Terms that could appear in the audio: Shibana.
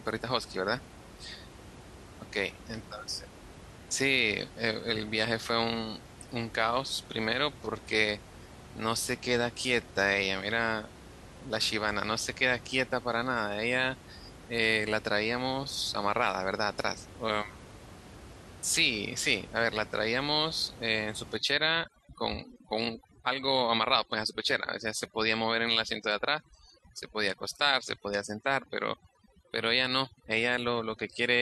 perrita Husky, ¿verdad? Ok, entonces, sí, eh, el viaje fue un, un caos primero porque no se queda quieta ella, mira, la Shibana, no se queda quieta para nada, ella eh, la traíamos amarrada, ¿verdad? Atrás. Sí, sí, a ver, la traíamos eh, en su pechera con, con algo amarrado pues a su pechera, a veces se podía mover en el asiento de atrás, se podía acostar, se podía sentar, pero, pero ella no, ella lo, lo que quiere